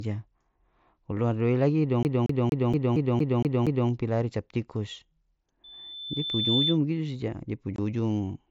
saja kalu dong ada doi lagi dong pi lari captikus depe ujung-ujung begitu saja depe ujung-ujung